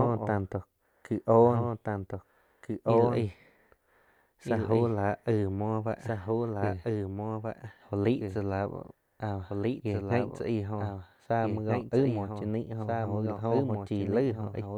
oh la jóh tanto ki oh óoh nó íh la aig sá aug láh aig muo la ba gi jo laig tzz la báh áh gie gain tzá aig jo tza li ko aig muoh cha naig jo